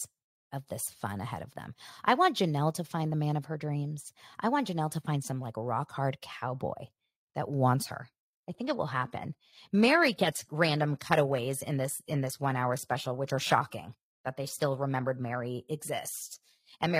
of this fun ahead of them. I want Janelle to find the man of her dreams. I want Janelle to find some like rock hard cowboy that wants her. I think it will happen. Meri gets random cutaways in this in this 1 hour special which are shocking that they still remembered Meri exists. And